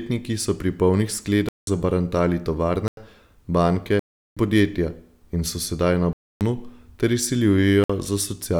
podjetniki so pri polnih skledah zabarantali tovarne, banke podjetja in so sedaj na bobnu ter izsiljujejo za socialno